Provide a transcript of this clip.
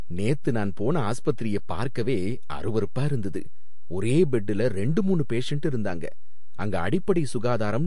நேத்து நான் போன ஆஸ்பத்திரிய பார்க்கவே அருவருப்பா இருந்தது. ஒரே பெட்ல ரெண்டு மூணு பேஷன்ட் இருந்தாங்க, அங்க அடிப்படை சுகாதாரம்னு